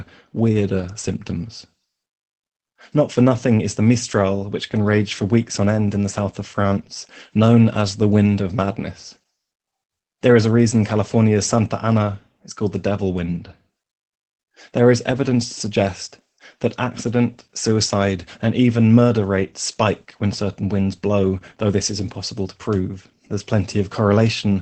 weirder symptoms. Not for nothing is the Mistral, which can rage for weeks on end in the south of France, known as the Wind of Madness. There is a reason California's Santa Ana is called the Devil Wind. There is evidence to suggest that accident, suicide, and even murder rates spike when certain winds blow, though this is impossible to prove. There's plenty of correlation,